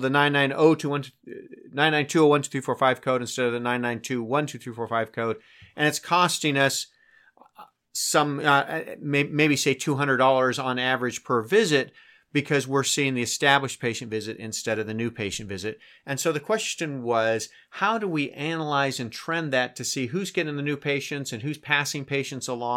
the 990 to 992012345 code instead of the nine nine two one two three four five code. And it's costing us some, uh, maybe say $200 on average per visit because we're seeing the established patient visit instead of the new patient visit. And so the question was, how do we analyze and trend that to see who's getting the new patients and who's passing patients along